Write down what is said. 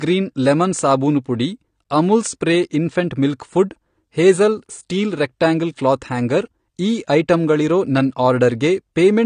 green lemon ಸಾಬೂನು ಪುಡಿ, Amul spray infant milk food, Hazel steel rectangle cloth hanger, ಈ ಐಟಂಗಳಿರೋ ನನ್ ಆರ್ಡರ್ಗೆ ಪೇಮೆಂಟ್